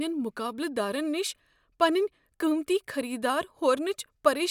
مقابلہٕ دارن نش پنٕنۍ قۭمتی خٔریٖدار ہورنچہِ